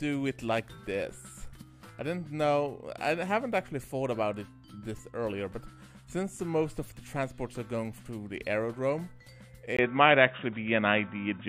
do it like this. I didn't know, I haven't actually thought about it this earlier, but since most of the transports are going through the aerodrome, it might actually be an idea